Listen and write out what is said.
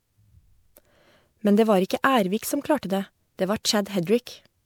Men det var ikke Ervik som klarte det, det var Chad Hedrick.